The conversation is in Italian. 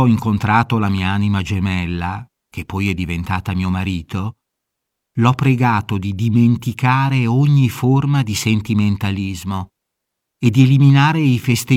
ho incontrato la mia anima gemella, che poi è diventata mio marito, l'ho pregato di dimenticare ogni forma di sentimentalismo e di eliminare i